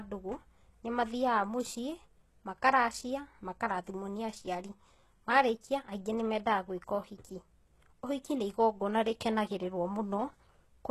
ndũgũ, nĩmathiaga mũciĩ, makaracia, makarathimwo nĩ aciari, marĩkia, aingĩ nĩmendaga gwĩka ũhiki. Ũhiki nĩ igongona rĩkenagĩrĩrwo mũno